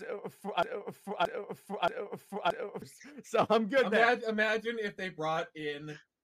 Summers. So I'm good. Imagine, imagine if they brought in